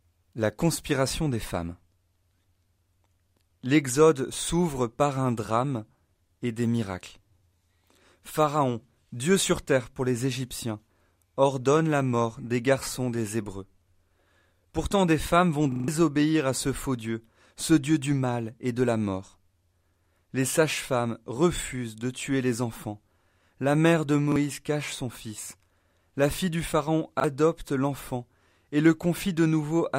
La conspiration des femmes. L'Exode s'ouvre par un drame et des miracles. Pharaon, Dieu sur terre pour les Égyptiens, ordonne la mort des garçons des Hébreux. Pourtant des femmes vont désobéir à ce faux Dieu, ce Dieu du mal et de la mort. Les sages-femmes refusent de tuer les enfants. La mère de Moïse cache son fils. La fille du Pharaon adopte l'enfant et le confie de nouveau à